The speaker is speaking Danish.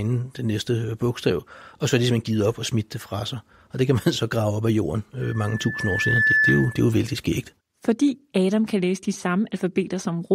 tegne det næste øh, bogstav, og så er de simpelthen givet op og smidt det fra sig. Og det kan man så grave op af jorden øh, mange tusind år senere. Det, det, er jo, det er jo vældig skægt. Fordi Adam kan læse de samme alfabeter, som